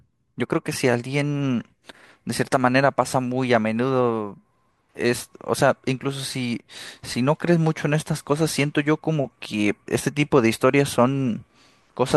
yo creo que si alguien de cierta manera pasa muy a menudo, es, o sea, incluso si, si no crees mucho en estas cosas, siento yo como que este tipo de historias son cosas